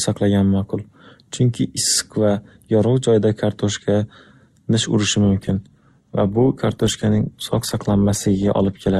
saqlagan ma'qul, chunki issik va yorug' joyda kartoshkaa nish urishi mumkin va bu kartoshkaning uzoq saqlanmasligiga olib